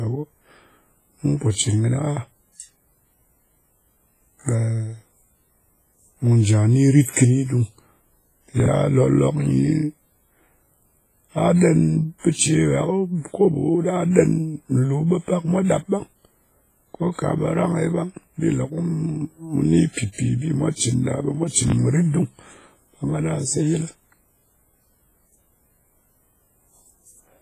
ɗa, ko mu pò cɨn kɨnɨ a. Ɓe ng1a jà ni rit kɨni dung. Mpì ka lòlok nyi, a ɗen bɨ ce, gha kɨ koɓo ɗa ɗen nlu ɓe pak ɓe mwa ɗap ɓang. Ko ka ɓe rang-e ɓang. Bi lē ko mu mu ni pɨpi bi mwa cɨn ɗa, ɓe mwa cɨn mun rit dung, ɓe ngana seyɨlɨ.